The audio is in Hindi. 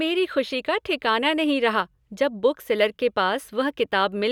मेरी खुशी का ठिकाना नहीं रहा जब बुक सेलर के पास वह किताब मिल